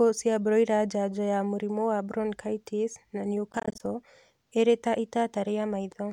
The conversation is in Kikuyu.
cia broila njanjo ya mũrimũ wa bronchitis na newcastle ĩrĩ ta itata rĩa maitho